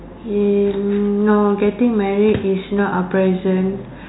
eh no getting married is not a present